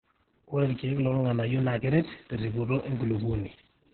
ore ilkeek loo ilg'anayio naa keret terripoto enkulupuoni